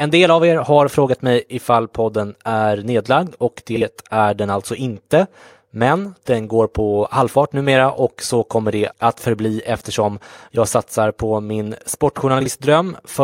En del av er har frågat mig ifall podden är nedlagd och det är den alltså inte. Men den går på halvfart numera och så kommer det att förbli eftersom jag satsar på min sportjournalistdröm. Förra